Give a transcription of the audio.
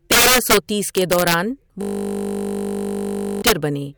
تیرہ سو تیس کے دوران ، ایڈیٹر بنے ۔